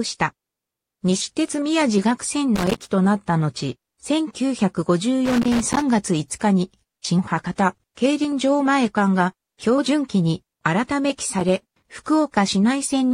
した。西鉄宮地学線の駅となった後、1954年3月5日に新博多競輪場前館が標準期に改め記され、福岡市内線